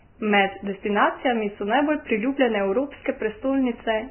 Med destinacijami so najbolj priljubljene evropske prestolnice